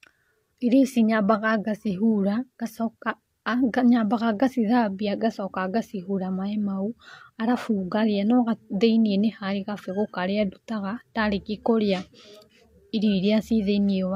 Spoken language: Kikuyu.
Irio ici nyambaga ngacihura, ngacoka, nyambaga ngacithambia ngacoka ngacihura maĩ mau, arabu ngarĩa no thĩiniĩ nĩ harĩ kabegũ karĩa ndutaga, ndarĩkia kũrĩa irio iria ciĩ thĩiniĩ